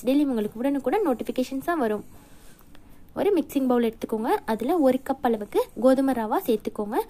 daily உங்களுக்கு உடனுக்குடன் நோட்டிஃபிகேஷன்ஸாக வரும் ஒரு மிக்சிங் பவுல் எடுத்துக்கோங்க அதில் ஒரு கப் அளவுக்கு கோதுமை ரவா சேர்த்துக்கோங்க